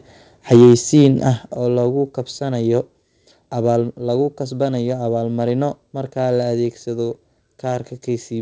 xayeysiin ah oo lagu kasbanayo abaalmarinno marka la adeegsado kaararka KCB